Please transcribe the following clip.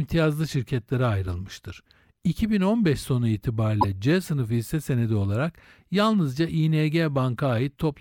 imtiyazlı şirketlere ayrılmıştır. 2015 sonu itibariyle C sınıfı hisse senedi olarak yalnızca ING Bank'a ait toplam